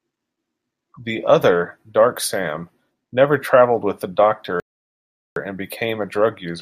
The other, "Dark Sam", never travelled with the Doctor and became a drug user.